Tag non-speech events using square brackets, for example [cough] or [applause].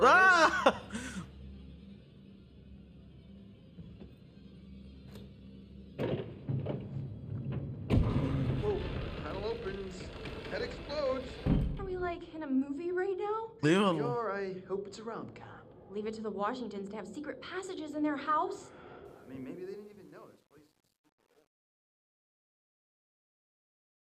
Ah! [laughs] Leave it Sure, I hope it's a rom-com. Leave it to the Washingtons to have secret passages in their house? I mean, maybe they didn't even know. This place is super old. So... Ouais,